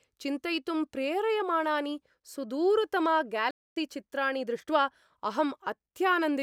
चिन्तयितुं प्रेरयमाणानि सुदूरतमग्यालक्सीचित्राणि दृष्ट्वा अहम् अत्यानन्दितः